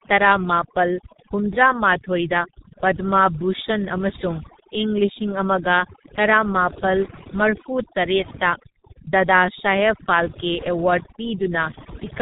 ꯇꯔꯥꯃꯥꯄꯜ ꯍꯨꯝꯗ꯭ꯔꯥꯃꯥꯊꯣꯢꯗ ꯄꯗꯃ ꯚꯨꯁꯟ ꯑꯃꯁꯨꯡ ꯏꯪ ꯂꯤꯁꯤꯡ ꯑꯃꯒ ꯇꯔꯥꯃꯥꯄꯜ ꯃꯔꯐꯨ ꯇꯔꯥꯠꯇ ꯗꯥꯗꯥꯁꯥꯍꯦꯕ ꯐꯥꯜꯀꯦ ꯑꯦꯋꯥꯔ꯭ꯗ ꯄꯤꯗꯨꯅ